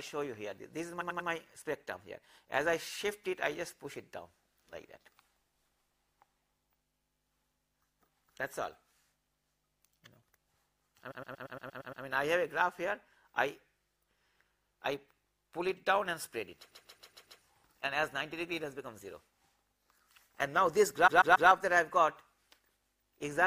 show you here this is my spectrum here as I shift it I just push it down like that that is all. You know. I mean I have a graph here I, I pull it down and spread it and as 90 degree it has become 0 and now this graph that I have got exactly